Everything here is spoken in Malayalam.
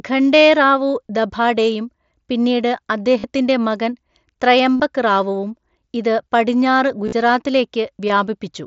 ഖണ്ഡേറാവു ദഭാഡെയും പിന്നീട് അദ്ദേഹത്തിന്റെ മകൻ ത്രയംബക് റാവുവും ഇത് പടിഞ്ഞാറ് ഗുജറാത്തിലേക്ക് വ്യാപിപ്പിച്ചു.